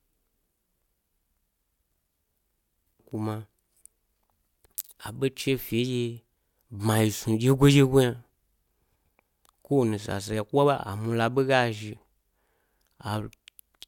Kuma, a ɓe chef ye eɗye bmayi snu ɗye goi dyegoi yna. Ko wani sasabe ko amula ɓ ga zhi a-l-kni-ayna